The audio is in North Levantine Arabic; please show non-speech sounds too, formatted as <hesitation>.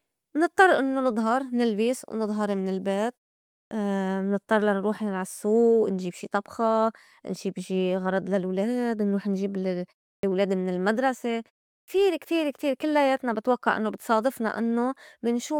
منضطّر إنّو نضهر نلبس ونضهر من البيت <hesitation> منضطّر لنروح عال سّوق نجيب شي طبخة، نجيب شي غرض للولاد، نروح نجيب لل- لولاد من المدرسة كتير- كتير- كتير كلّياتنا بتوقّع إنّو بتصادفنا إنّو منشوف